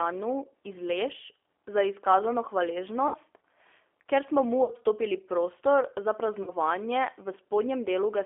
krajanu iz Leš za izkazano hvaležnost, ker smo mu odstopili prostor za praznovanje v spodnjem delu